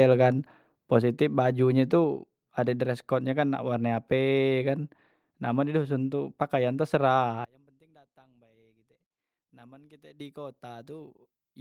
kan positip baju nye tu ade dreskot nye kan nak warne ape kan nah men di duson tu pakean terserah yang penting datang bae kite nah men kite di kota tu ye